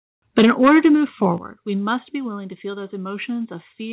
But in order to move forward, we must be willing to feel those emotions of fear,